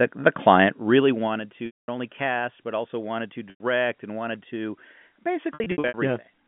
the, the, client really wanted to only cast but also wanted to direct and wanted to basically do everything